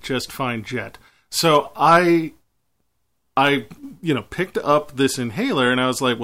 just find Jet. So I I, you know, picked up this inhaler and I was like, well,